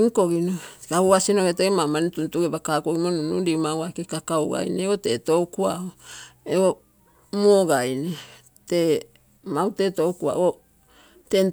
inkogino kaugasinoge toi tege maumani tuntugepagagokimo numnum. Ligonma aike kakau gaina ogo tee tou kuago. Ee ogo mu gainae, tee maute tou kuago